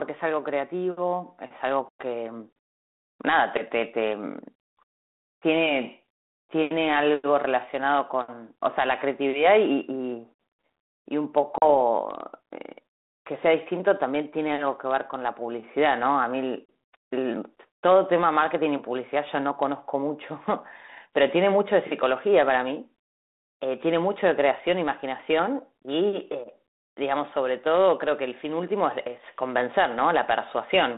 porque es algo creativo, es algo que, nada, te, te, te- tiene, tiene algo relacionado con, o sea, la creatividad y, y un poco eh, que sea distinto también tiene algo que ver con la publicidad, ¿no? A mí el- el- todo tema marketing y publicidad yo no conozco mucho, pero tiene mucho de psicología para mí, eh, tiene mucho de creación, imaginación y, eh, digamos, sobre todo creo que el fin último es, es convencer, ¿no? La persuasión.